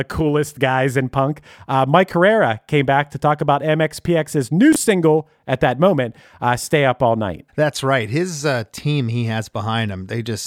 the coolest guys in punk. Uh, Mike Herrera came back to talk about MXPX's new single at that moment, uh, "Stay Up All Night." That's right. His uh, team he has behind him, they just